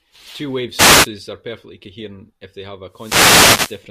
Two-wave sources are perfectly coherent if they have a constant phase difference